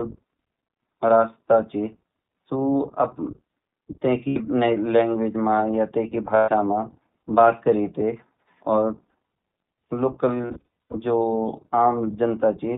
रास्ता ची ता ऊ वखे लैंग्वेज मा या भाषा मा बात करी ते और लोकल जो आम जनता ची